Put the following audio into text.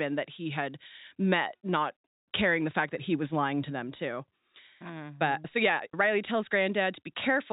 women that he had met, not caring the fact that he was lying to them too. Mm-hmm. But so yeah, Riley tells granddad to be careful